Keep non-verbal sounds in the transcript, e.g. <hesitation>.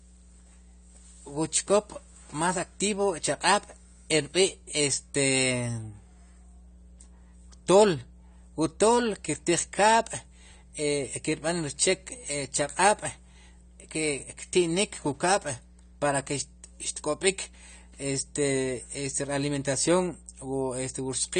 Wu chkop más activo chaq'ab'rb'i' este tool wu tool kirtij kaab' e kirb'an rchek <hesitation> chaq'aab' ke kti'nik wu kaab' para ke xtk'ob'ik este alimentación wu wurxqiil